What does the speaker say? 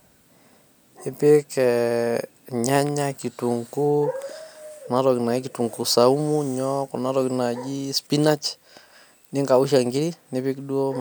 , ipik irnyanya ,kitunguu, enatoki nai kitunguu saumu ,nyoo kuna tokititin naji spinach ,nikausha nkiri ,nipik duo